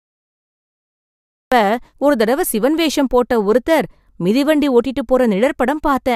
ஒரு தடவை சிவன் வேஷம் போட்ட ஒருத்தர் மிதிவண்டி ஓட்டிட்டுப் போற நிழற்படம் பார்த்தேன்.